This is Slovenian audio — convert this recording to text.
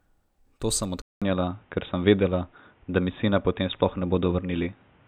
To sem odklanjala, ker sem vedela, da mi sina potem sploh ne bodo vrnili.